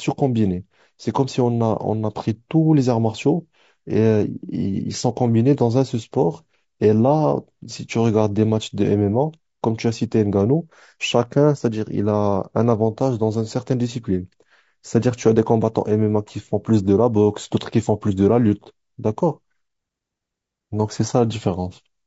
combinés. C'est comme si on a, on a pris tous les arts martiaux et euh, i- ils sont combinés dans un seul sport. Et là, si tu regardes des matchs de MMA, comme tu as cité Ngannou, chacun, c'est-à-dire, il a un avantage dans une certaine discipline. C'est-à-dire, tu as des combattants MMA qui font plus de la boxe, d'autres qui font plus de la lutte. D'accord? Donc, c'est ça la différence.